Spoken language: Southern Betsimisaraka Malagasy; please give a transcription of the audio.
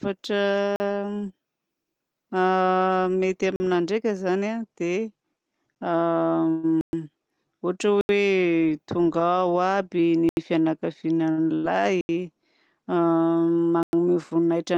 lafatra mety aminahy ndraika zany dia ohatra oe tonga ao aby ny fianakaviana ny lahy manome voninahitra